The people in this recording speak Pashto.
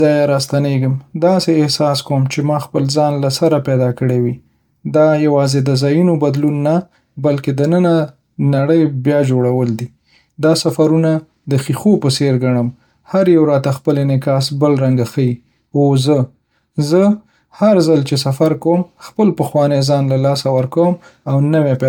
ځایه راستنېږم، داسې احساس کوم چې ما خپل ځان له سره پیدا کړی وي. دا یواځې د ځایونو بدلون نه، بلکې د دننه نړۍ بیا جوړول دي. دا سفرونه د ښیښو په څېر ګڼم، هر یو راته خپل انعکاس بل رنګه ښيي. او زه؟ زه هر ځل چې سفر کوم، خپل پخوانی ځان له لاسه ورکوم او نوی مې